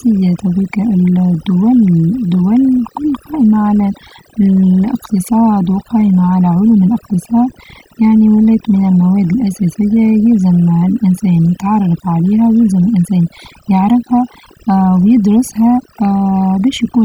أساسية تويك الدول دول الكل قائمة على الإقتصاد وقايمة على علوم الإقتصاد يعني وليت من المواد الأساسية يلزم الإنسان يتعرف عليها ويلزم الإنسان يعرفها ويدرسها اه بيش يكون